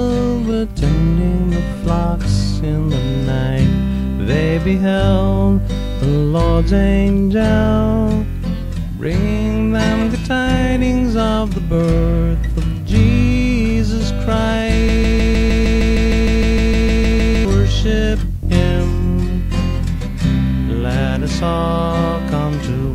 were tending the flocks in the night. They beheld the Lord's angel bringing them the tidings of the birth of Jesus Christ. worship Him. Let us all come to